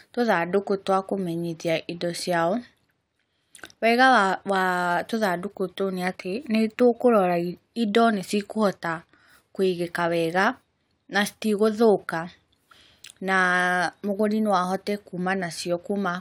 tũthandũkũ twakũmenyithia indo ciao, wega wa tũthandũkũ tũu nĩ atĩ, nĩtũkũrora, indo nĩcikũhota kũigĩka wega na citigũthũka na mũgũri no ahote kuma nacio kuma